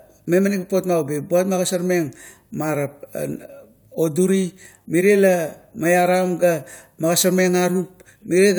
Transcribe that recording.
memaning papot oduri, mere la maiaram ga magasormeng arup, mere